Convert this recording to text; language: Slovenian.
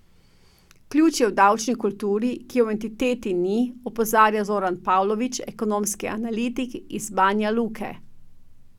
Ključ je v davčni kulturi, ki je v entiteti ni, opozarja Zoran Pavlović, ekonomski analitik iz Banjaluke.